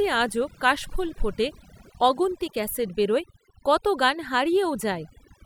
আজও কাশফুল ফোটে অগুন্তি ক্যাসেট বেরোয় কত গান হারিয়েও যায়